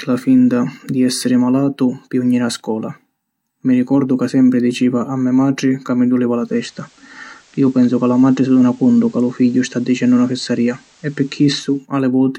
la finta di essiri malatu pi 'un jiri a scola. Mi ricordu ca sempri diciva a me matri ca mi duliva la testa. Iu pensu ca la matri si duna cuntu ca lu figghiu sta dicennu na fissaria e pi chissu a li vôti